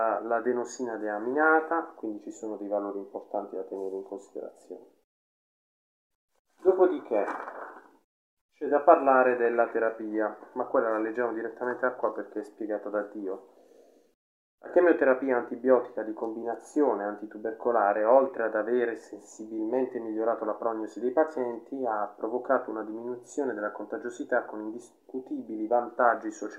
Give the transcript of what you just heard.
la, l'adenosina deaminata, quindi ci sono dei valori importanti da tenere in considerazione. Dopodiché c'è da parlare della terapia, ma quella la leggiamo direttamente da qua perché è spiegata da Dio. La chemioterapia antibiotica di combinazione antitubercolare, oltre ad avere sensibilmente migliorato la prognosi dei pazienti, ha provocato una diminuzione della contagiosità con indiscutibili vantaggi